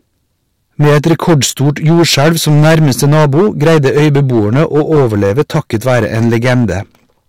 Med et rekordstort jordskjelv som nærmeste nabo, greide øybeboerne å overleve takket være en legende.